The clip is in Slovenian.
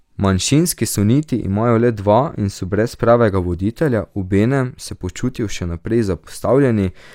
Manjšinski suniti imajo le dva in so brez pravega voditelja, obenem se počutijo še naprej zapostavljeni